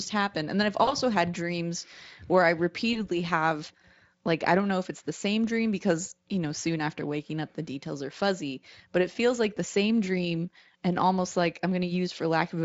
happened?" And then I've also had dreams where I repeatedly have like I don't know if it's the same dream because, you know, soon after waking up the details are fuzzy, but it feels like the same dream and almost like I'm going to use, for lack of a